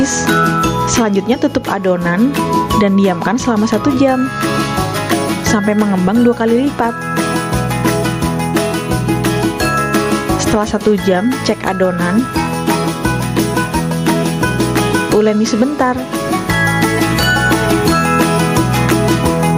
Selanjutnya tutup adonan dan diamkan selama satu jam sampai mengembang dua kali lipat. Setelah satu jam, cek adonan. Uleni sebentar.